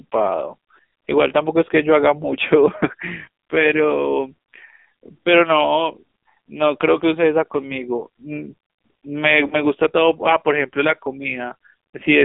desocupado. Igual tampoco es que yo haga mucho, pero... Pero no, no creo que use esa conmigo. Mm, Me, me gusta todo, ah, por ejemplo, la comida. Si